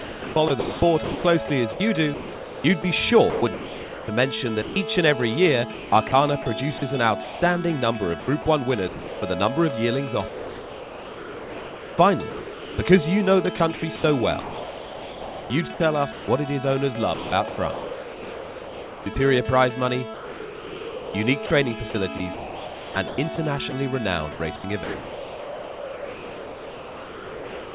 if you follow the sport as closely as you do, you'd be sure, wouldn't you, to mention that each and every year ARQANA produces an outstanding number of Group 1 winners for the number of yearlings offered. Finally, because you know the country so well, you'd tell us what it is owners love about France. Superior prize money, unique training facilities, and internationally renowned racing events.